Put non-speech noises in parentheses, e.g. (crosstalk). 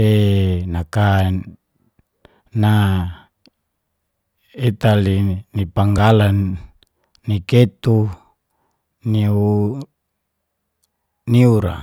naka (hesitation) na etale ni panggalan, ni ketu, niu niura